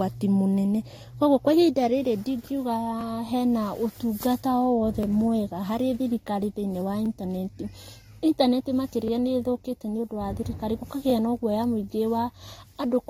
ũgwati mũnene, ũguo kwa ihinda rĩrĩ ndingiuga hena, ũtungata o wothe mwega harĩ thirikari thĩ-inĩ wa intaneti, intaneti makĩria nĩthũkĩte nĩũndũ wa thirikari, gũkagĩa na guoya mũingĩ wa andũ